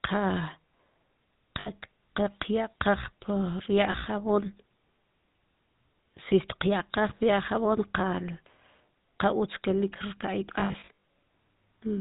qa qa qya'qaj pwu rya'l jabon si xtqya'qaj prya'l jabon qa utz kelik rka'yb'al